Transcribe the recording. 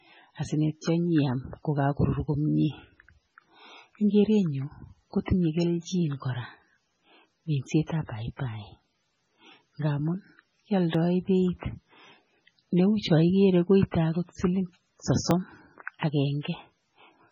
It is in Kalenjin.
asinyeityo nyiam kokakorur komie. Eng kerenyu kotinye kelchin kora minsetap paipai[sc] ngamun kialdoe beit. Neu choikere koite akjot siling sosom akenke,